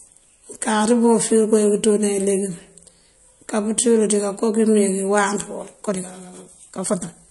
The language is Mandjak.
mëënkáaţ ba ufëërigo pínkëënţúune ileegum mëënkáapëënţúyil ţí ţënko ţímeenţí ţooko awáan, iyooko dinkáa fëëntëm.